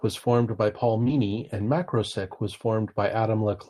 was formed by Paul Meany, and Macrosick was formed by Adam